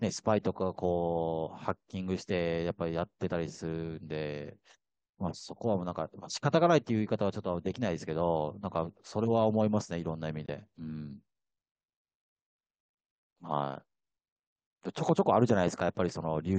ね、スパイとかがこう、ハッキングして、やっぱりやってたりするんで、まあ、そこはもうなんか、まあ、仕方がないっていう言い方はちょっとできないですけど、なんか、それは思いますね、いろんな意味で。うん。はい。ちょこちょこあるじゃないですか、やっぱりその流